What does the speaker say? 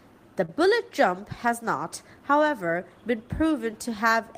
The "bullet jump" has not, however, been proven to have